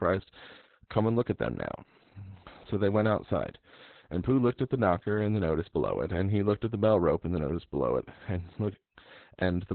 surprised. Come and look at them now. So they went outside. And Pooh looked at the knocker and the notice below it, and he looked at the bell rope and the notice below it, and look, and the